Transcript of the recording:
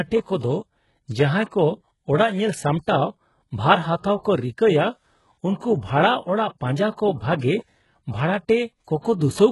ᱠᱚᱫᱚ ᱡᱟᱦᱟᱸᱭ ᱠᱚ ᱚᱲᱟᱜ ᱧᱮᱞ ᱥᱟᱢᱴᱟᱣ ᱵᱷᱟᱨ ᱦᱟᱛᱟᱣ ᱠᱚ ᱨᱤᱠᱟᱹᱭᱼᱟ ᱩᱱᱠᱚ ᱵᱷᱟᱲᱟ ᱚᱲᱟᱜ ᱯᱟᱸᱡᱟ ᱠᱚ ᱵᱷᱟᱜᱮ ᱵᱷᱟᱲᱟᱴᱮ ᱠᱚᱠᱚ ᱫᱩᱥᱟᱹᱣ